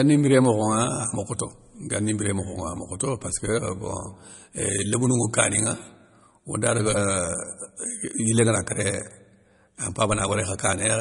gani mbiré mokhonŋa, ama khoto, gani mbiré mokhonŋa ama khoto, passkeu bon, éeeuh lémounou ŋa kaninŋa, onda daga yilé ngana kéré, an mpaba na woré kha kané,